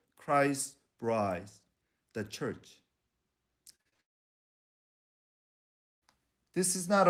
Christ's bride, the church. this is not the